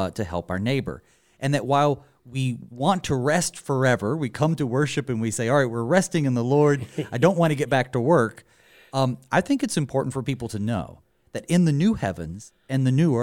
uh, to help our neighbor. And that while we want to rest forever. We come to worship and we say, all right, we're resting in the Lord. I don't want to get back to work. Um, I think it's important for people to know that in the new heavens and the new